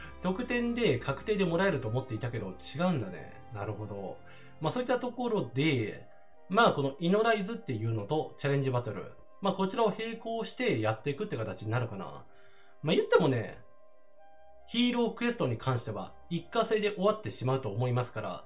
得点で確定でもらえると思っていたけど違うんだね。なるほど。まあそういったところで、まあこのイノライズっていうのとチャレンジバトル。まあ、こちらを並行してやっていくって形になるかな。まあ、言ってもね、ヒーロークエストに関しては、一過性で終わってしまうと思いますから、